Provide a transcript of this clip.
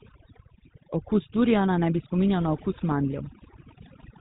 Okus duriana naj bi spominjal na okus mandljev.